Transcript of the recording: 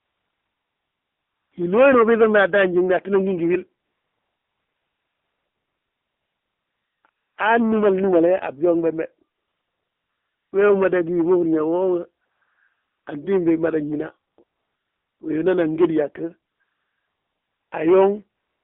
Hinooni ubiiŧani ato a njiŋne atinan gi ngi wil, aa nnúmale númale, a byooŋ bembe wee wi mada gí wi ma húri yaa woo we, antimbi mada wi ñína winana ngédi yaa go, yooŋ,